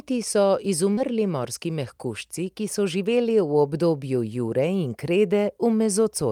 so izumrli morski mehkužci, ki so živeli v obdobju jure in krede v mezozoiku.